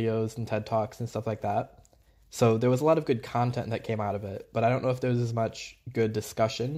videos and TED Talks and stuff like that. So there was a lot of good content that came out of it, but I don't know if there was as much good discussion